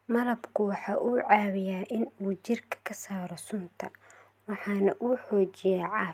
Malabku waxa uu caawiyaa in uu jidhka ka saaro sunta, waxana uu xoojiyaa